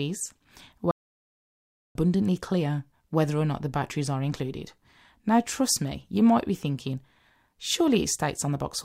toys where abundantly clear whether or not the batteries are included. Now, trust me, you might be thinking, surely it states on the box